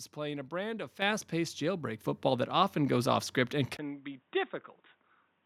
playing a brand of fast paced jailbreak football that often goes off script and can be difficult